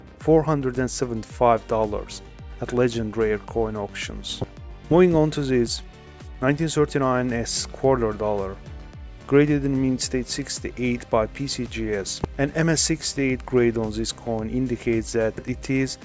$43,475 at Legend Rare Coin Auctions. Moving on to this 1939S quarter dollar graded in mint state 68 by PCGS. An MS68 grade on this coin indicates that it is